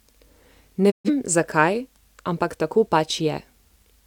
Ne zakaj, ampak tako pač je.